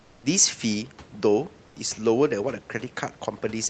this fee though is lower than what the credit card companies